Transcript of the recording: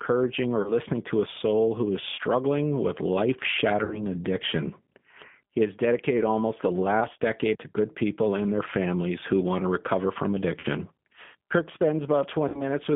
encouraging or listening to a soul who is struggling with life shattering addiction. He has dedicated almost the last decade to good people and their families who want to recover from addiction. Kirk spends about 20 minutes with